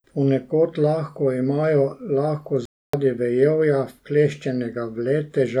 Ponekod lahko imajo lahko zaradi vejevja, vkleščenega v led,